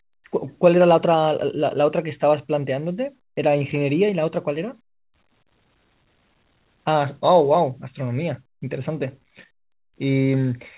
cu- ¿Cuál era la otra, la, la otra que estabas planteándote? ¿Era ingeniería y la otra cuál era? Ah, oh, wow, astronomía. Interesante. Y mm,